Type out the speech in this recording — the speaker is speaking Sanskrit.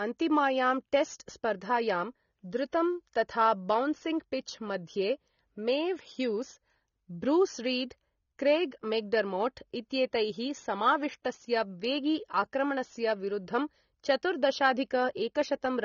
अन्तिमायां टेस्ट् स्पर्धायां द्रुतं तथा बौन्सिङ्ग् पिच् मध्ये Merv Hughes, Bruce Reid, Craig McDermott इत्येतैः समाविष्टस्य वेगी आक्रमणस्य विरुद्धं चतुर्दशाधिक एकशतं